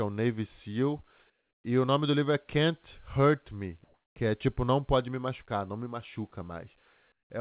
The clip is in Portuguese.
é o Navy SEAL, e o nome do livro é Can't Hurt Me que é tipo não pode me machucar, não me machuca mais. É